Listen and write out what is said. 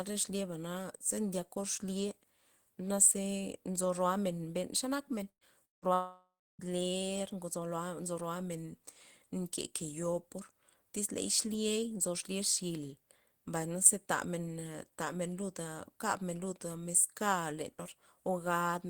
re exlyebana za ndyakor xlye, naze nzo roamen ben xenak men manger nzo roamen nke yeke yopor tyz xlye nzo xlye xil mbay naze tamen- tamen lud kabmen lud mezka lenor o gadmenor